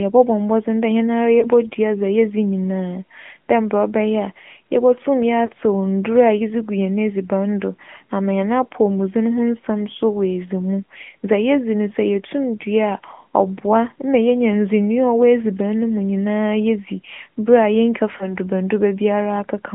yɛbͻbͻ mbͻdzen dɛ hɛn ara yebodua dza yedzi nyinara dɛ mbrɛ ͻbɛyɛ a yebotum atse ndur a yɛdze gu hɛn edziban do ama hɛn apͻwmudzen ho nsɛm so woedzi mu. Dza yedzi no sɛ yetum dua a, ͻboa ma yenya ndzinoa a ͻwͻ edziban no mu nyinara yedzi ber a yɛnnkafa ndurba ndurba biara akeka